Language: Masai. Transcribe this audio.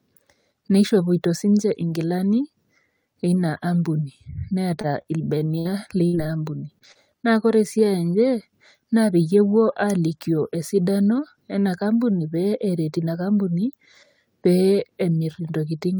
Neishopito sininje inkilani eina ampuni neeta ilbenia leina ampuni. Naa ore siai enye naa kepuo aalikio esidano ena kampuni pee eret ina kampuni pee emirr entokitin